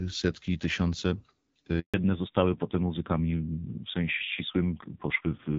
setki i tysiące. Jedne zostały potem muzykami w sensie ścisłym, poszły w, w